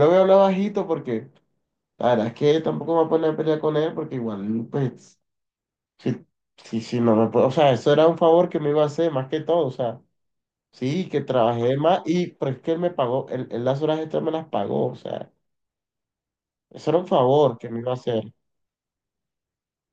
le voy a hablar bajito porque la verdad es que tampoco me voy a poner a pelear con él porque igual, pues, si, si, si no me puedo, o sea, eso era un favor que me iba a hacer más que todo, o sea, sí, que trabajé más y, pero es que él me pagó, él, él las horas extras me las pagó, o sea, eso era un favor que me iba a hacer.